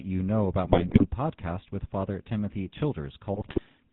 you know about my new podcast with Father Timothy Childers called